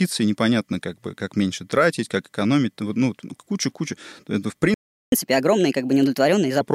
непонятно, как, бы, как меньше тратить, как экономить, ну, кучу-кучу. Это, в принципе, огромный, как бы, неудовлетворенный запрос